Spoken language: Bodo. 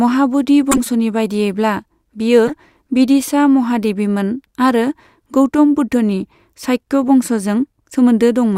महाब'धि बंस'नि बायदियैब्ला, बियो विदिशा महादेवीमोन आरो गौतम बुद्धनि शाक्य बंस'जों सोमोनदो दंमोन।